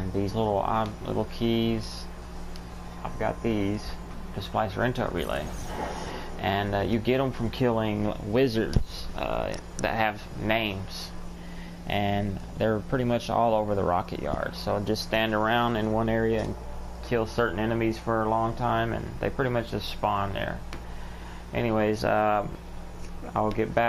these little odd little keys, I've got these to splicer into a relay. And uh, you get them from killing wizards uh, that have names and they're pretty much all over the rocket yard so just stand around in one area and kill certain enemies for a long time and they pretty much just spawn there anyways uh, I'll get